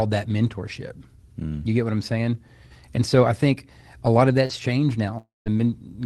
that mentorship. Mm. You get what I'm saying? And so I think a lot of that's changed now. men,